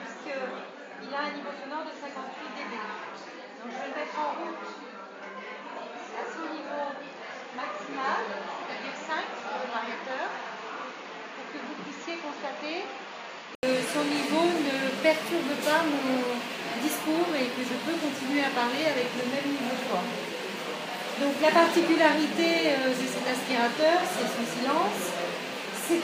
puisqu'il a un niveau sonore de 58 dB. Donc je vais mettre en route à son niveau maximal, c'est-à-dire 5 sur le variateur, pour que vous puissiez constater que son niveau ne perturbe pas mon discours et que je peux continuer à parler avec le même niveau de voix. Donc la particularité euh, de cet aspirateur, c'est son silence. C'est